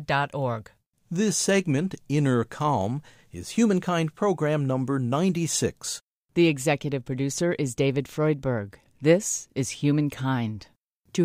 This segment, Inner Calm, is Humankind Program number 96. The executive producer is David Freudberg. This is Humankind. To